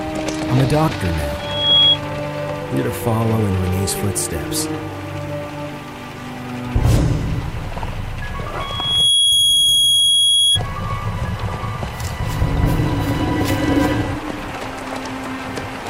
him. I'm a doctor now to follow in Renee's footsteps.